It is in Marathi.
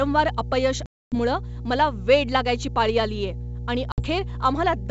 वारंवार अपयश आल्यामुळं मला वेड लागायची पाळी आलीये आणि अखेर आम्हाला